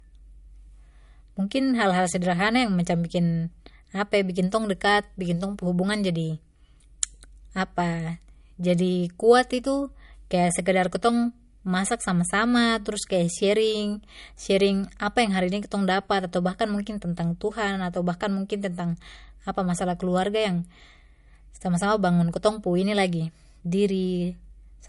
mungkin hal hal sederhana yang macam bikin apa macam bikin tong dekat bikin tong pu hubungan jadi apa jadi kuat itu kaya sekedar kitong masak sama sama trus kaya sharing sharing apa yang hari ini kitong dapat atau bahkan mungkin tentang tuhan atau bahkan mungkin tentang apa masalah keluarga yang sama sama bangun kitong pu ini lagi diri